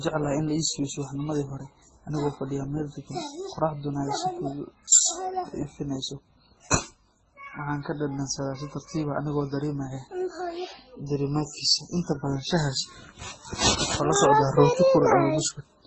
jecelahay in la i siiyo subaxnimadii hore anigoo fadhiya meel degan, qorraxduna ay si fudud u ifinayso, waxaana ka dhadhansadaa si tartiib ah anigoo dareemaya diirimaadkiisa. Inta badan shaahaas waxaa la socda rooti kulul ama buskud,